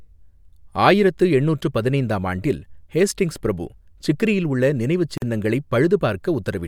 ஆயிரத்து எண்ணூற்று பதினைந்தாம் ஆண்டில், ஹேஸ்டிங்ஸ் பிரபு சிக்ரியில் உள்ள நினைவுச் சின்னங்களைப் பழுதுபார்க்க